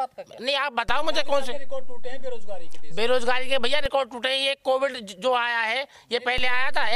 बात का क्या? नहीं आप बताओ मुझे कौन से रिकॉर्ड टूटे हैं बेरोजगारी के बेरोजगारी के भैया रिकॉर्ड टूटे हैं ये कोविड जो आया है ये पहले आया था